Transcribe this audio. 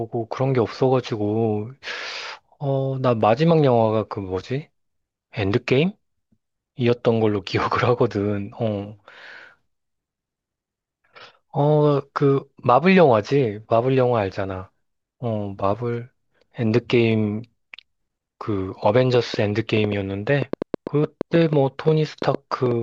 보고 그런 게 없어가지고, 어, 나 마지막 영화가 그 뭐지? 엔드게임? 이었던 걸로 기억을 하거든. 어, 어, 그 마블 영화지? 마블 영화 알잖아. 어, 마블 엔드게임 그 어벤져스 엔드게임이었는데 그때 뭐 토니 스타크